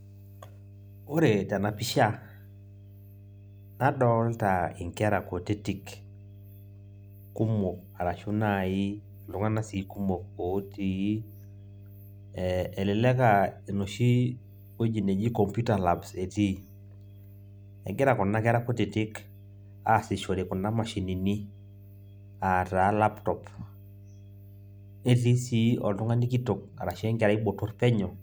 Ore tenapisha, nadolta inkera kutitik, kumok arashu nai iltung'anak si kumok otii, elelek ah enoshi woji neji computer lab etii. Egira kuna kera kutitik asishore kuna mashinini, ataa laptop. Netii si oltung'ani kitok, arashu enkerai botor penyo,